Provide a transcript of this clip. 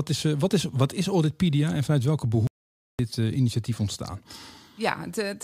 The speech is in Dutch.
wat is, wat, is, wat is Auditpedia en vanuit welke behoefte dit initiatief ontstaan? Ja, het,